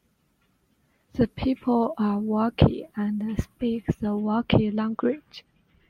The people are Wakhi and speak the Wakhi Language.